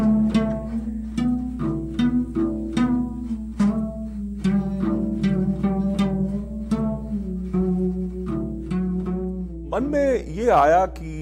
मन में ये आया कि